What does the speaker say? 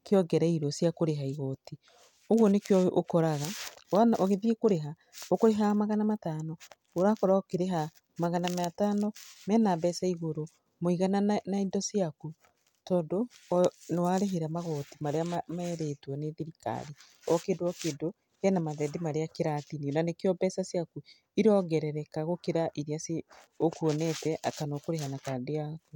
kĩongereirwo cia kũrĩha igoti. Ũguo nĩkĩo ũkoraga, wona ũgĩthiĩ kũrĩha, ũkũrĩhaga magana matano, ũrakora ũkĩrĩha magana matano mena mbeca igũrũ mũigana na indo ciaku tondũ nĩwarĩhĩra magoti marĩa merĩtwo nĩ thirikari. O kĩndũ o kĩndũ, hena mathendi marĩa kĩratinio na nĩ kĩo mbeca ciaku irongerereka gũkĩra iria ũkuonete kana ũkũrĩhaga na kandi yaku.